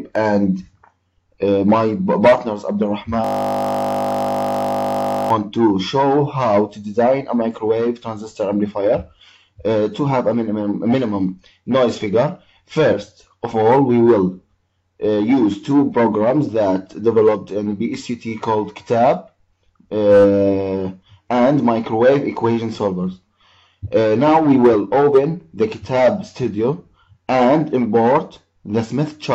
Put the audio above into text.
and uh, my partners Rahman want to show how to design a microwave transistor amplifier uh, to have a minimum, a minimum, noise figure. First of all, we will uh, use two programs that developed in BECT called Ketab uh, and microwave equation solvers. Uh, now we will open the Ketab studio and import the Smith